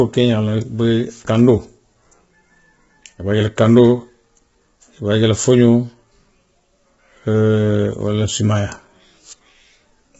keeňaa loŋ. be, kandoo, i be a je la kandoo, i be a je la foňoo, walla sumayaa